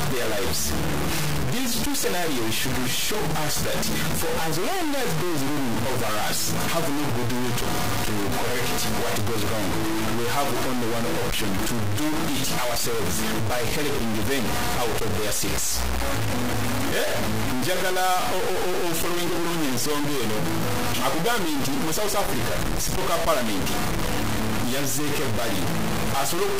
their lives. These two scenarios should show us that for as long as those ruling over us have no goodwill to, to correct what goes wrong, we have only one option to do it ourselves by helping them out of their seats. Eh? njagala ofollowinge bulungi ensonga eno akugambye nti mu south africa sipoka parliament yazzeeko ebbali asobole